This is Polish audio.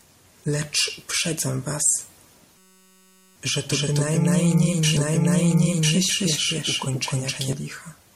"Lecz uprzedzam was, że to bynajmniej nie przyśpieszy ukończenia kielicha."